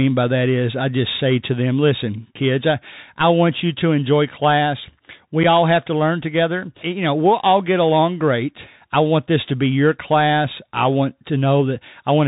mean by that is, I just say to them, listen, kids, I, I want you to enjoy class. We all have to learn together. You know, we'll all get along great I want this to be your class. I want to know that I want